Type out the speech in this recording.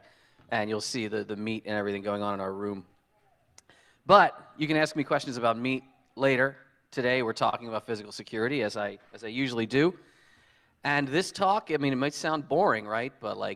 and you'll see the the meat and everything going on in our room. But you can ask me questions about meat later. Today we're talking about physical security as I as I usually do. And this talk, I mean, it might sound boring, right? But like,